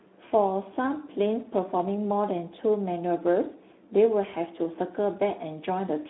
for some planes performing more than two manoeuvres they will have to circle back and join the